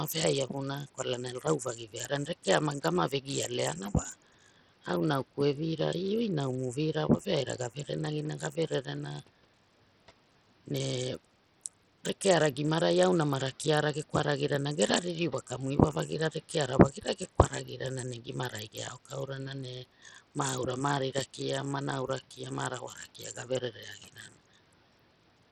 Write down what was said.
veaiavuna kwalana rauvagi veara, rekea gama vegia leaana wa. Au nauku evira e oi naumu vira waveaira gave renagina gavererena, ne rekeara gimarai au namara kiara gekwaragirana gera ririwa kamuiwagira rekeara wagia gekwaragirana ne gimarai geaokaurana ne maanaura kia, maarira kia, maanaura kia, maarawara kia gaverere agiana,